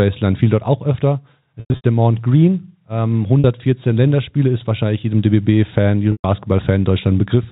Baseline, fiel dort auch öfter. Es ist Demont Green, 114 ähm, Länderspiele ist wahrscheinlich jedem DBB-Fan, jedem Basketball-Fan in Deutschland ein Begriff.